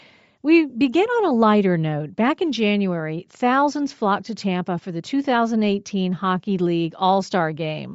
We begin on a lighter note. Back in January, thousands flocked to Tampa for the 2018 Hockey League All Star Game.